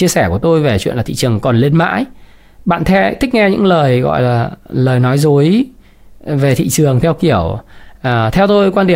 chia sẻ của tôi về chuyện là thị trường còn lên mãi bạn thích nghe những lời gọi là lời nói dối về thị trường theo kiểu À, theo tôi quan điểm